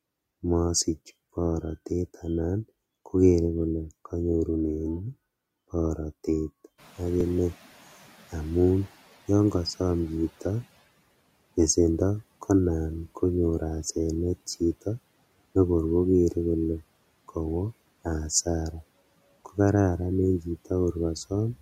mosich borotet anan kokere kole konyorunen borotet akinee, amun yon kosom chito besendo konan konyor asenet chito nekor kokere kole kowo hasara kokararan en chito kor kosom